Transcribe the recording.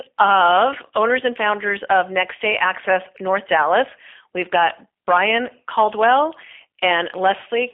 of, owners and founders of Next Day Access North Dallas. We've got Brien Caldwell and Lesli